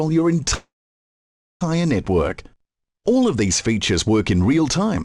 your entire network. All of these features work in real time